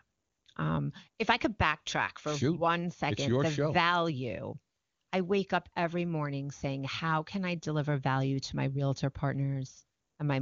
um, if I could backtrack for Shoot. one second, the show. value. I wake up every morning saying, How can I deliver value to my realtor partners and my